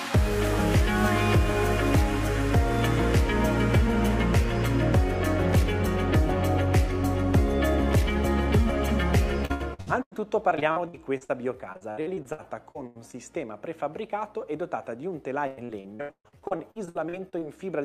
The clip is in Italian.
Anzitutto parliamo di questa biocasa, realizzata con un sistema prefabbricato e dotata di un telaio in legno con isolamento in fibra di